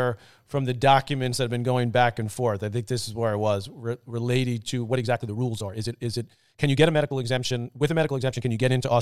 from the documents that have been going back and forth. I think this is where I was re- related to what exactly the rules are. Is it, is it, can you get a medical exemption? With a medical exemption, can you get into